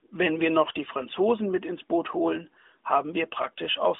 Wenn wir noch die Franzosen mit ins Boot holen, haben wir praktisch